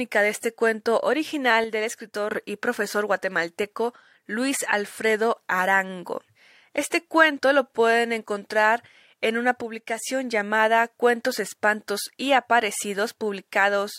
de este cuento original del escritor y profesor guatemalteco Luis Alfredo Arango. Este cuento lo pueden encontrar en una publicación llamada Cuentos, Espantos y Aparecidos, publicados